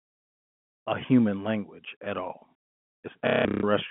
a human language at all. It's extraterrestrial.